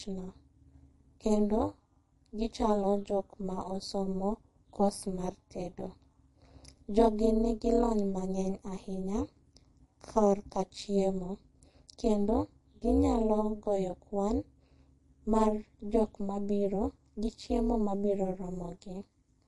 Kendo gichalo jok ma osomo kos mar tedo. Jogi nigi lony mang'eny ahinya korka chiemo kendo ginyalo goyo kwan mar jok mabiro gichiemo mabiro romogi.